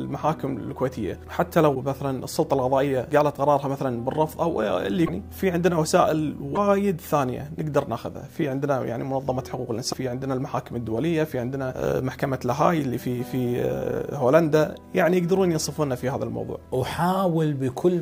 المحاكم الكويتية حتى لو مثلا السلطة القضائية قالت قرارها مثلا بالرفض أو اللي يعني في عندنا وسائل وايد ثانية نقدر ناخذها في عندنا يعني منظمة حقوق الإنسان في عندنا المحاكم الدولية في عندنا آه، محكمة لاهاي اللي في في آه، هولندا يعني يقدرون ينصفونا في هذا الموضوع أحاول بكل